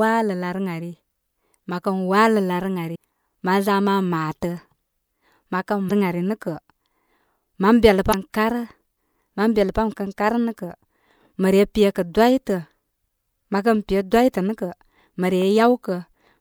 walə larə ari. Mə kə walə larə ari. Ma za ma maatarurn. mə kə ənari nə kə, mam be lə karatə, mam belə pam kən karə nə kə, mə re pekə dwitə. Mə kən pe dwitə nə kə, mə re yawkə